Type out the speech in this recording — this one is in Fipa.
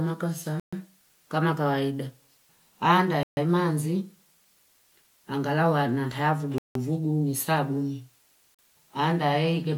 makasaaa kama kawaida, aandae manzi anagalau ake vugu vugu ni sawa aandae